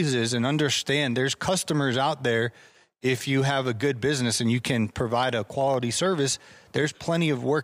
noises and understand there's customers out there if you have a good business and you can provide a quality service, there's plenty of work